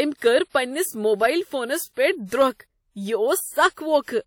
تمۍ كٕر پننِس موبایل فونس پیٹھ دروكھ ۔ یہِ اوس سخ ووکھٕ۔